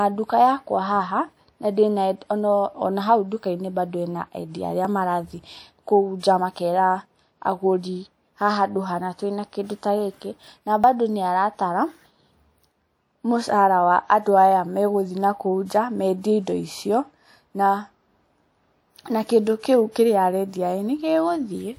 nduka yakwa haha, ona hau ndũka-inĩ bado ena endia arĩa marathiĩ kũu nja makera agũri haha handũ hana twĩ na kĩndũ ta gĩkĩ. Na bado nĩaratara mũcara wa andũ aya megũthiĩ na kũu nja mendie indo icio, na kĩndũ kĩu kĩrĩa arendia nĩ gĩgũthiĩ.